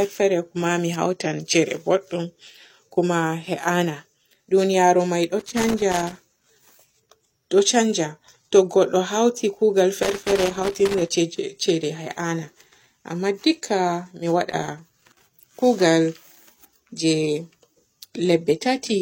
ferfere ma mi hautan ceede bodɗum kuma he'ana. Duniyaru may ɗo caanja ɗo caanja to godɗo hauti kuugal ferfere hautirdira ceede hee'ana, amma dikka mi waada kuugal je lebbi tati